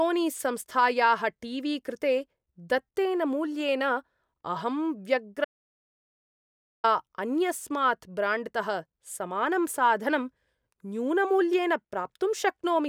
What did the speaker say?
सोनीसंस्थायाः T V कृते दत्तेन मूल्येन अहं व्यग्रः अन्यस्मात् ब्राण्ड्तः समानं साधनं न्यूनमूल्येन प्राप्तुं शक्नोमि